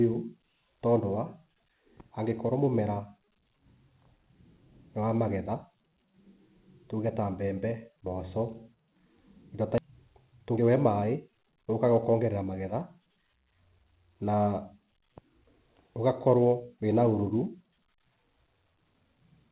ũyũ tondũ wa angĩkorũo mũmera nĩ wa magetha tuge ta mbembe, mboco, indo ta tũngĩũhe maĩ ũkaga ũkongerera magetha na ũgakorũo wĩna ũruru